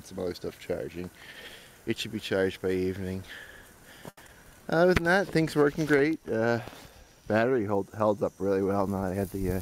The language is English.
some other stuff charging. It should be charged by evening. Uh, other than that, things working great. Uh, battery hold, held up really well now I had the uh,